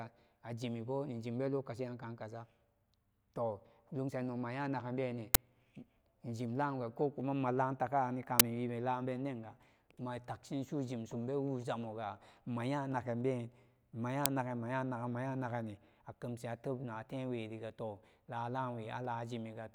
injimibo ijime lokaciran ka kaza toh lonsanan nog maya nagenne ijim lamga kokuma mala tagaranni kamun belaben denga mataggin su jimsum bewu gamega maya nagengen maya nage maya nagen maya nagenbene akemshi ate natemwega toh la lamwe ajimiga